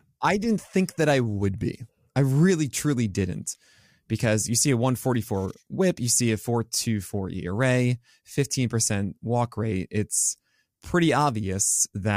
I didn't think that I would be. I really truly didn't. Because you see a 144 whip, you see a 424 ERA, 15% walk rate. It's pretty obvious that